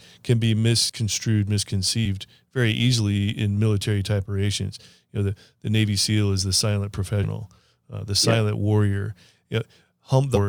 can be misconstrued, misconceived very easily in military type operations. You know, the the Navy SEAL is the silent professional, uh, the silent yeah. warrior, you know, hum, the